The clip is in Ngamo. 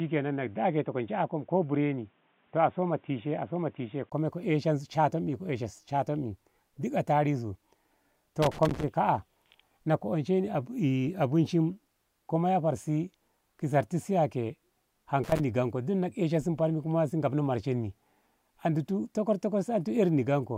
shikenan na ko daketo hawoi ko bureni toh a soma tishe koi me ko esha sha ento duk a tarensu toh kom ke ka. a na ko onshenni abunshim ko moya farsi ki zab. i tiya hankali ni gyemko duk na ko esha si farni kuma si ngabno marshen no a ditu tukur tukur sa a ditu erinni gyemanko